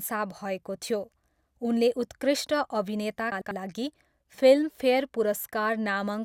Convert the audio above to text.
भएको थियो, उनले उत्कृष्ट अभिनेताका लागि फिल्मफेयर पुरस्कार नामाङ्कन